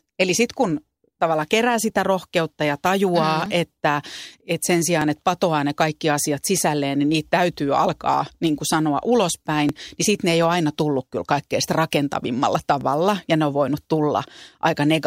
Eli sitten kun tavallaan kerää sitä rohkeutta ja tajuaa, mm-hmm. että, että sen sijaan, että patoaa ne kaikki asiat sisälleen, niin niitä täytyy alkaa niin kuin sanoa ulospäin, niin sitten ne ei ole aina tullut kyllä kaikkein rakentavimmalla tavalla ja ne on voinut tulla aika